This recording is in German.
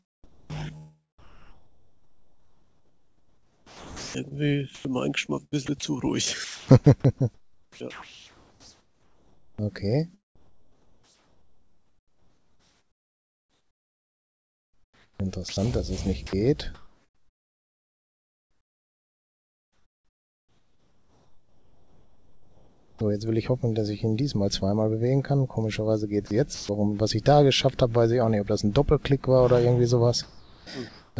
Das ist irgendwie für meinen Geschmack ein bisschen zu ruhig. ich höre absolut nichts. Okay. Interessant, dass es nicht geht. So, jetzt will ich hoffen, dass ich ihn diesmal zweimal bewegen kann. Komischerweise geht es jetzt. Warum, was ich da geschafft habe, weiß ich auch nicht. Ob das ein Doppelklick war oder irgendwie sowas.